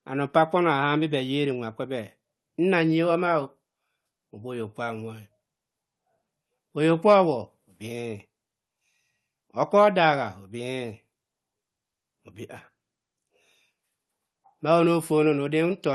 anong phar kwanong ahami bh reyi nwa khabh nnah anyi woo ma o-obo oyokwamwo obi ei okor daha obi ei obi ah, maa onoh phona onode ntona